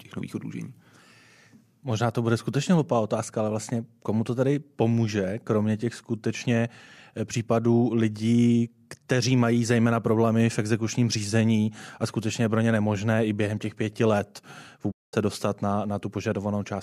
těch nových odlužení. Možná to bude skutečně hlupá otázka, ale vlastně komu to tady pomůže, kromě těch skutečně eh, případů lidí, kteří mají zejména problémy v exekučním řízení a skutečně je pro ně nemožné i během těch pěti let vůbec se dostat na, na tu požadovanou částku,